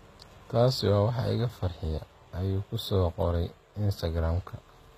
Taasi waa waxa iga farxiya,” ayuu ku soo qoray Instagram-ka.